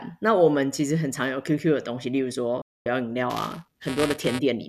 那我们其实很常有 “QQ” 的东西，例如说摇饮料啊，很多的甜点里